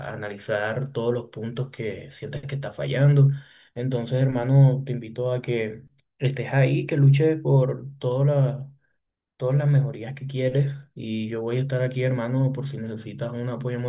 analizar todos los puntos que sientes que estás fallando. Entonces, hermano, te invito a que estés ahí, que luches por todas las todas las mejorías que quieres y yo voy a estar aquí, hermano, por si necesitas un apoyo